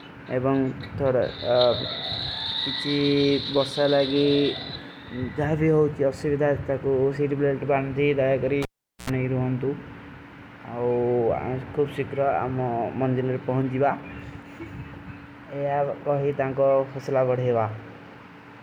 ଏବାଂ ଥୋଡା କିଛୀ ବର୍ସା ଲାଗେ ଜାଏଵେ ହୋତୀ ଅସ୍ଵିଦାଜ୍ଟା କୋ ଓସୀଡିବ୍ଲେଂଟ ବାନତୀ, ଦାଏକରୀ ଡାଉନେ ହୀ ରୁହାଂ ତୂ।